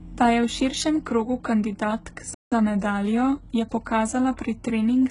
Da je v širšem krogu kandidatk za medaljo, je pokazala pri trening